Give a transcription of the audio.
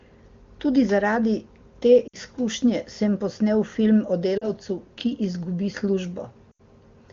Tudi zaradi te izkušnje sem posnel film o delavcu, ki izgubi službo.